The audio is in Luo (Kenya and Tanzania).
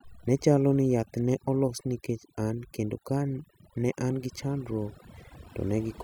Ne chalo ni yath ne olos nikech an kendo ka ne an gi chandruok to ne